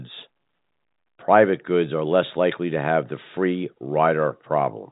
private goods are less likely to have the free rider problem.